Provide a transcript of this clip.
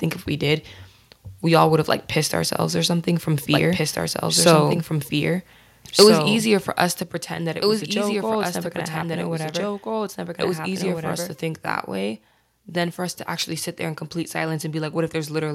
think if we did, we all would have like pissed ourselves or something from fear. So it was easier for us to pretend that it was a joke, oh, it's never gonna happen or whatever. It was easier for us to think that way than for us to actually sit there in complete silence and be like, what if there's literally,